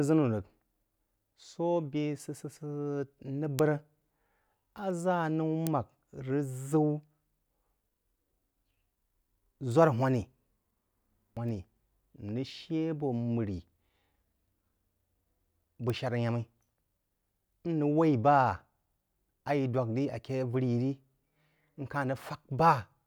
aʒənu rəg, sō bē sə sə səsə n rəg bār-aaʒá anoū mák, rəg ʒəu ʒwar-hūnni, n rəg shə abō mərí bəg shár-y’amí, n rəg waí ba a í dwak rí aké avərí yí tí, n ka-h rəg fák ba